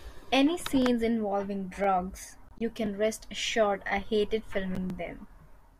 Any scenes involving drugs, you can rest assured I hated filming them.